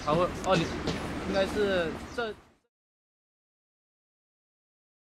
他会，二零，应该是这这一两年会搞建好。他会以